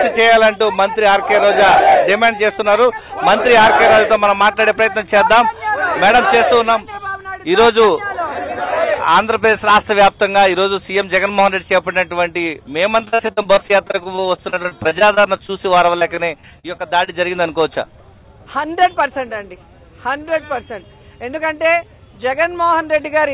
చేయాలంటూ మంత్రి ఆర్కే రోజా డిమాండ్ చేస్తున్నారు మంత్రి ఆర్కే రోజాతో మనం మాట్లాడే ప్రయత్నం చేద్దాం మేడం చేస్తూ ఉన్నాం ఈరోజు ఆంధ్రప్రదేశ్ రాష్ట్ర వ్యాప్తంగా ఈరోజు సీఎం జగన్మోహన్ రెడ్డి చేపట్టినటువంటి మేమంతా సిద్ధం బస్సు యాత్రకు వస్తున్నటువంటి ప్రజాదరణ చూసి వారవలేకనే ఈ యొక్క దాడి జరిగింది అనుకోవచ్చా హండ్రెడ్ పర్సెంట్ అండి హండ్రెడ్ పర్సెంట్ ఎందుకంటే జగన్మోహన్ రెడ్డి గారి